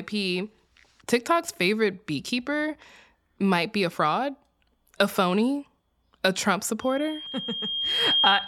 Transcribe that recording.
FYP, TikTok's favorite beekeeper might be a fraud, a phony, a Trump supporter? uh,